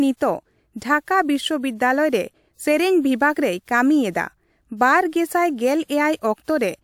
ᱱᱤᱛᱚᱜ ᱰᱷᱟᱠᱟ ᱵᱤᱥᱥᱚᱵᱤᱫᱽᱫᱟᱞᱚᱭ ᱨᱮ ᱥᱮᱨᱮᱧ ᱵᱤᱵᱷᱟᱜᱽ ᱨᱮᱭ ᱠᱟ.ᱢᱤ ᱮᱫᱟ ᱾ ᱵᱟᱨ ᱜᱮᱥᱟᱭ ᱜᱮᱞ ᱮᱭᱟᱭ ᱚᱠᱛᱚ ᱨᱮ